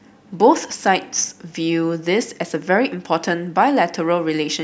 both sides view this as a very important bilateral relationship